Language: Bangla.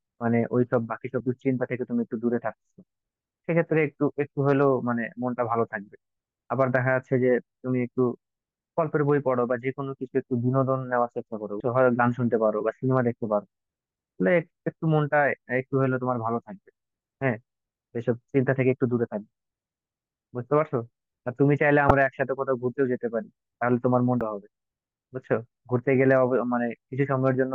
মানে ওই সব বাকি সব দুশ্চিন্তা থেকে তুমি একটু দূরে থাকছো সেক্ষেত্রে একটু একটু হলেও মানে মনটা ভালো থাকবে আবার দেখা যাচ্ছে যে তুমি একটু গল্পের বই পড়ো বা যে কোনো কিছু একটু বিনোদন নেওয়ার চেষ্টা করো বুঝছো হয় গান শুনতে পারো বা সিনেমা দেখতে পারো তাহলে এক- একটু মনটা একটু হলেও তোমার ভালো থাকবে হ্যাঁ এসব চিন্তা থেকে একটু দূরে থাকবে বুঝতে পারছো আর তুমি চাইলে আমরা একসাথে কোথাও ঘুরতেও যেতে পারি তাহলে তোমার মনটা হবে বুঝছো ঘুরতে গেলে অব- মানে কিছু সময়ের জন্য